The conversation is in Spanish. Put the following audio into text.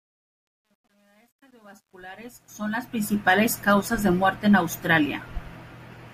Las enfermedades cardiovasculares son las principales causas de muerte en Australia.